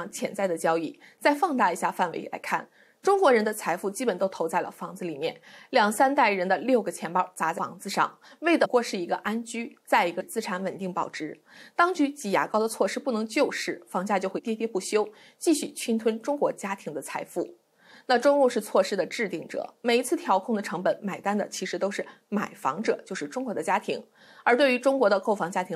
上潜在的交易。再放大一下范围来看，中国人的财富基本都投在了房子里面，两三代人的六个钱包砸在房子上，为的过是一个安居，再一个资产稳定保值。当局挤牙膏的措施不能救市，房价就会跌跌不休，继续侵吞中国家庭的财富。那中路是措施的制定者，每一次调控的成本买单的其实都是买房者，就是中国的家庭。而对于中国的购房家庭